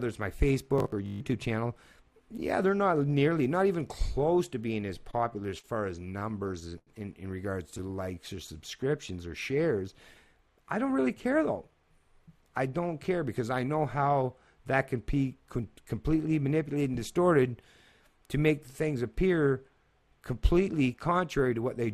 it's my Facebook or YouTube channel, yeah, they're not nearly, not even close to being as popular as far as numbers in, in regards to likes or subscriptions or shares. I don't really care though. I don't care because I know how that can be completely manipulated and distorted to make things appear completely contrary to what they